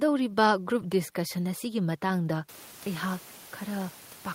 ꯂꯥꯛꯀꯗꯧꯔꯤꯕ group discussion ꯑꯁꯤꯒꯤ ꯃꯇꯥꯡꯗ ꯑꯩꯍꯥꯛ ꯈꯔ